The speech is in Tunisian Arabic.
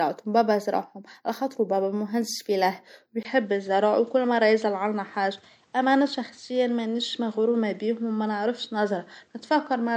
زرعتهم بابا اللى زرعهم خاطروا بابا مهندس فلاحة بيحب الزرع وكل مرة يزرعلنا حاجة أما أنا شخصيا مانيش مغرومة بيهم وما نعرفش نزرع، نتفكر مرة